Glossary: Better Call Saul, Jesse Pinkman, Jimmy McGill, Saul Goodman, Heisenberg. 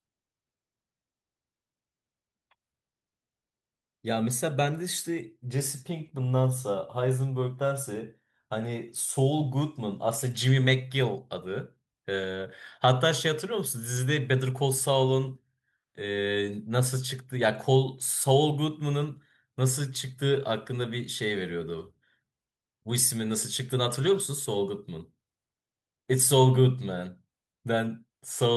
Ya mesela ben de işte Jesse Pinkman'dansa Heisenberg'dense hani Saul Goodman aslında Jimmy McGill adı. Ee, hatta şey hatırlıyor musun? Dizide Better Call Saul'un e, nasıl çıktı ya Col Saul Goodman'ın nasıl çıktığı hakkında bir şey veriyordu. Bu ismin nasıl çıktığını hatırlıyor musun? Saul Goodman. It's Saul Goodman. Ben Saul